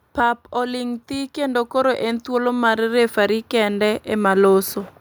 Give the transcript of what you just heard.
Pap oling thii kendo koro en thuolo mar referi kende ema loso.